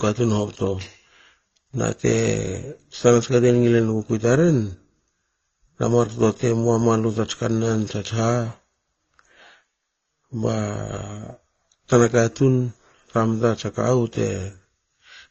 katun hobto. Nate tstanatska te ngil ngl engukui taren taren a markto te moa malu tatsi kannan tats ha ba tana katun tamta tsa kawu te